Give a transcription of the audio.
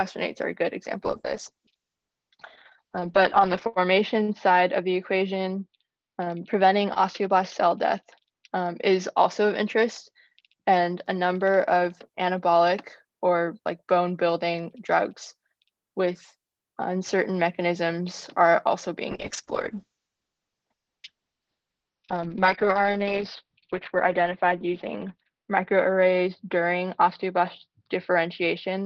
bisphosphonates are a good example of this. Um, but on the formation side of the equation, um, preventing osteoblast cell death um, is also of interest and a number of anabolic or like bone building drugs with uncertain mechanisms are also being explored. Um, microRNAs, which were identified using microarrays during osteoblast differentiation